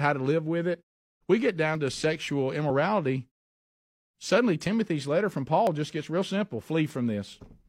how to live with it. We get down to sexual immorality. Suddenly, Timothy's letter from Paul just gets real simple flee from this.